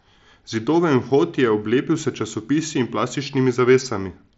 Zidove in vhod je oblepil s časopisi in plastičnimi zavesami.